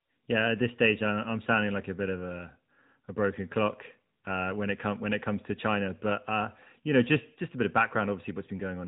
Yeah, at this stage, I'm sounding like a bit of a, a broken clock. Uh, when it comes when it comes to China. But uh, you know, just just a bit of background. Obviously, what's been going on